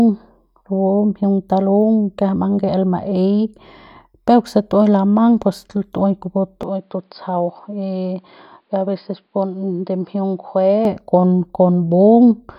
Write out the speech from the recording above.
rapu mjiung talung kiajai mange'el maei peuk se tu'ui lamang pus tu'ui kupu tu'ui tutsjau y aveces pun de mjiung ngjue kon kon mbung